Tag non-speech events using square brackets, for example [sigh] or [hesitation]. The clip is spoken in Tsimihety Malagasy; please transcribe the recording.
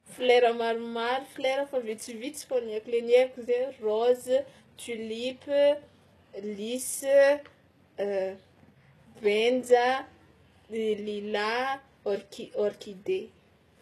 Folera maromaro folera fa vitsivitsy fao ny haiko le ny haiko zay: rose, tulipe, lys, [hesitation] benja, l- lila, orchi- orchidée.